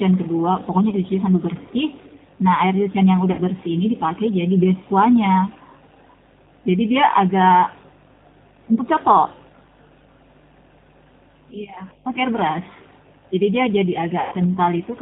cucian kedua, pokoknya dicuci sampai bersih. Nah, air cucian yang udah bersih ini dipakai jadi beskuanya. Jadi dia agak untuk coto. Iya, pakai air beras. Jadi dia jadi agak kental itu